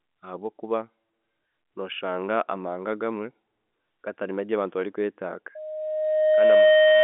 ahabwokuba noshanga amahanga agamwe gatarimu ebi abantu bari kwetaaga, amahanga